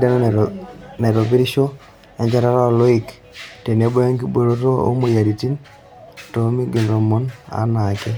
esidano naitopirisho, enchetata oo loik, tenebo inkibooroto oo moyiaritin too miligramu tonom aanake.